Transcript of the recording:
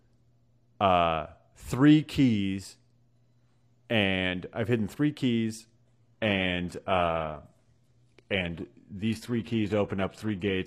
uh, three keys, and I've hidden three keys, and uh, and these three keys open up three gates,